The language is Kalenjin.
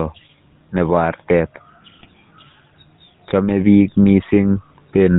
nebo artet, chome missing bendo